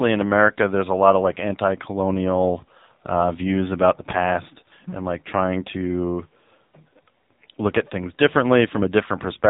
in America, there's a lot of like anti-colonial uh, views about the past mm-hmm. and like trying to look at things differently from a different